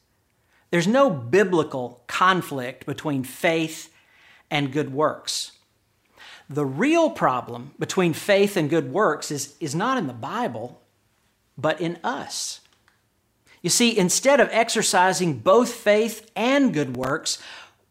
There's no biblical conflict between faith and good works. The real problem between faith and good works is, is not in the Bible, but in us. You see, instead of exercising both faith and good works,